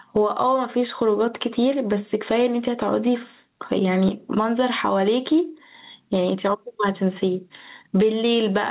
هو اه مفيش خروجات كتير بس كفاية ان انت هتقعدي في في- يعني منظر حواليكي يعني انت عمرك ما هتنسيه بالليل بقى